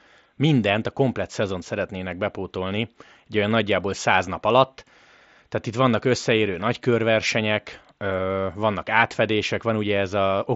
mindent, a komplet szezont szeretnének bepótolni, egy olyan nagyjából száz nap alatt, tehát itt vannak összeérő nagykörversenyek, vannak átfedések, van ugye ez a